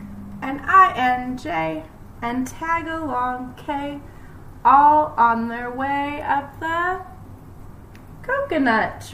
And I and J and tag along K all on their way up the coconut